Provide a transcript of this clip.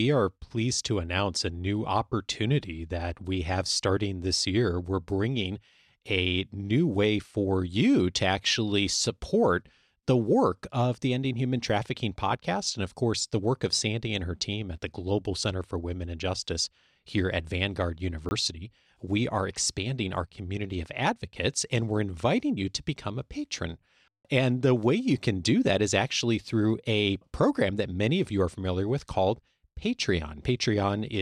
we are pleased to announce a new opportunity that we have starting this year. We're bringing a new way for you to actually support the work of the Ending Human Trafficking podcast, and of course, the work of Sandy and her team at the Global Center for Women and Justice here at Vanguard University. We are expanding our community of advocates, and we're inviting you to become a patron. And the way you can do that is actually through a program that many of you are familiar with called Patreon. Patreon